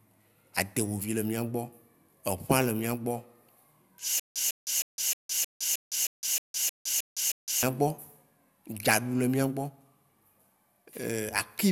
adewuvi le mia gbɔ, eċ le miagbɔ, mía gbɔ, dzaɖu le mia gbɔ, akivi